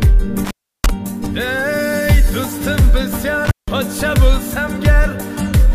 Ey do'stim bilsan podsha bo'lsam gar